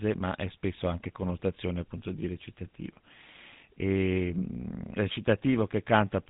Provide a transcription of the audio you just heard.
ma è spesso anche connotazione appunto di recitativo. E, ehm, recitativo che canta